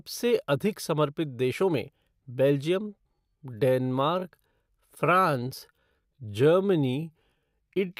सबसे अधिक समर्पित देशों में बेल्जियम, डेनमार्क, फ़्रांस, जर्मनी,